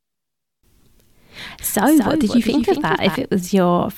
So, what did you think of that? If it was your